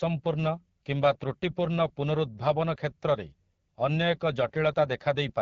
ଅସମ୍ପୂର୍ଣ୍ଣ କିମ୍ବା ତ୍ରୁଟିପୂର୍ଣ୍ଣ ପୁନରୁଦ୍ଭାବନ କ୍ଷେତ୍ରରେ ଅନ୍ୟ ଏକ ଜଟିଳତା ଦେଖାଦେଇପାରେ